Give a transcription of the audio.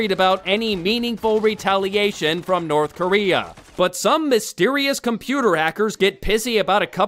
about any meaningful retaliation from North Korea. But some mysterious computer hackers get pissy about a couple